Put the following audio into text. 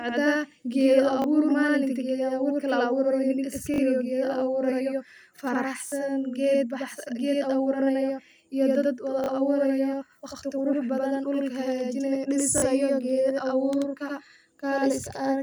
kasocda geda abuur, malinta geda abuurka la abuuro, nin askari ah oo geda abuurayo, faraxsan ,ged abuuranayo iyo dad wada abuurayo, waqti qurux badan, dhulka hagajinayo ,dhisaayo geda abuurka kale iska arag